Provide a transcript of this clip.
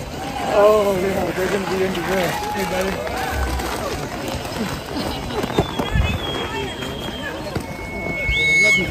oh yeah, they're gonna be into this. Hey buddy. I love you,